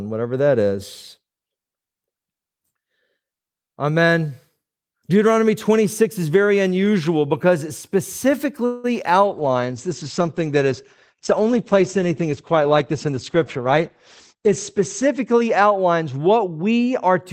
whatever that is. Amen. Deuteronomy 26 is very unusual because it specifically outlines this is something that is, it's the only place anything is quite like this in the scripture, right? It specifically outlines what we are to